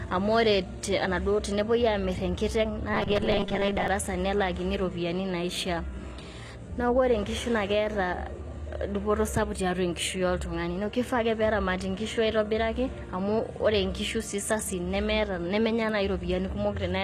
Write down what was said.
ore enaduo tenepuoi amir enkiteng naa kele enkerai darasa nelaakini iropiyiani naishiaa. niaku ore inkishu naa keeta dupoto sapuk tiatua enkishui oltungani neaku kifaa ake peeramati nkishu aitobiraki amu ore nkishu sii sasin nemmeta nemenya iropiyiani kumok tenayay